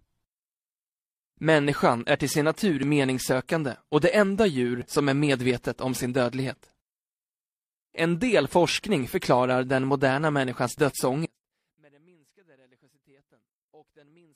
Människan är till sin natur meningssökande och det enda djur som är medvetet om sin dödlighet. En del forskning förklarar den moderna människans dödsångest